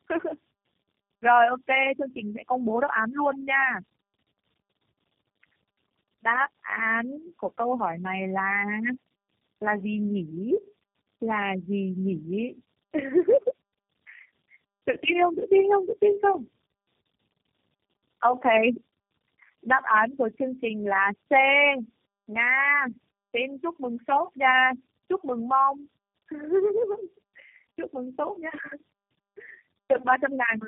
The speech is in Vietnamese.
Rồi ok, chương trình sẽ công bố đáp án luôn nha. Đáp án của câu hỏi này là là gì nhỉ? Là gì nhỉ? Tự tin không? Tự tin không? Tự tin không? Ok, đáp án của chương trình là C. Nga. Xin chúc mừng sốt nha. Chúc mừng mong. Chúc mừng sốt nha. Được ba trăm ngàn rồi